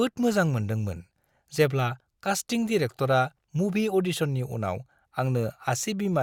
मोजां मोनदोंमोन जेब्ला कास्टिं डिरेक्टरआ मुभि अ'डिशननि उनाव आंनो आसि बिमा